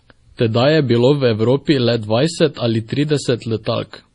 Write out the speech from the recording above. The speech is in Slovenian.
Tedaj je bilo v Evropi le dvajset ali trideset letalk.